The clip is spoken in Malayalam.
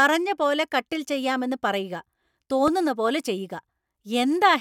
പറഞ്ഞ പോലെ കട്ടില്‍ ചെയ്യാമെന്ന് പറയുക. തോന്നുന്ന പോലെ ചെയ്യുക. എന്താ